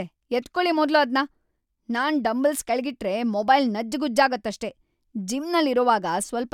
ಎತ್ಕೊಳಿ ಮೊದ್ಲು ಅದ್ನ..‌ ನಾನ್ ಡಂಬೆಲ್ಸ್ ಕೆಳಗಿಟ್ರೆ ಮೊಬೈಲ್ ನಜ್ಜುಗುಜ್ಜಾಗತ್ತಷ್ಟೇ.. ಜಿಮ್ನಲ್ಲಿರೋವಾಗ ಸ್ವಲ್ಪ